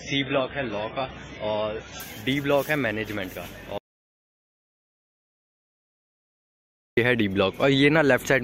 C block है law का और डी ब्लॉक है मैनेजमेंट का और ये है डी ब्लॉक और ये ना लेफ्ट साइड